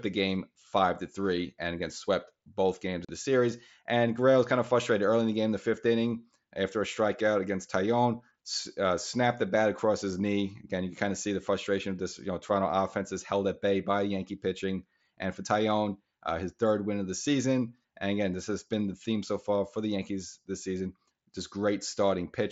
the game five to three, and again swept both games of the series. And Guerrero was kind of frustrated early in the game, the fifth inning, after a strikeout against Taillon. S- uh, snapped the bat across his knee. Again, you kind of see the frustration of this. You know, Toronto offense is held at bay by Yankee pitching and for Taillon, uh, his third win of the season. And again, this has been the theme so far for the Yankees this season. Just great starting